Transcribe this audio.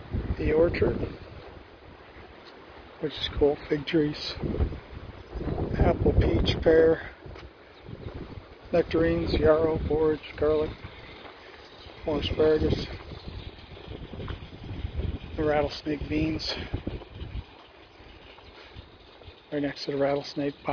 the orchard, which is cool. Fig trees, apple, peach, pear, nectarines, yarrow, borage, garlic, more asparagus, the rattlesnake beans right next to the rattlesnake